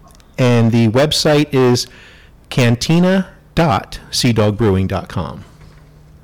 And the website is cantina.seadogbrewing.com.